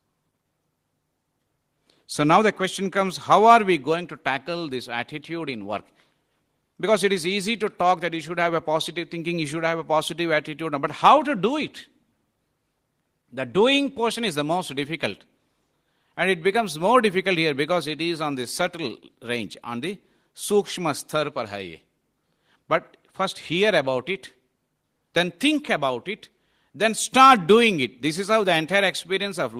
So now the question comes how are we going to tackle this attitude in work? Because it is easy to talk that you should have a positive thinking, you should have a positive attitude, but how to do it? The doing portion is the most difficult. And it becomes more difficult here because it is on the subtle range, on the sukshma sthar But first hear about it, then think about it, then start doing it. This is how the entire experience of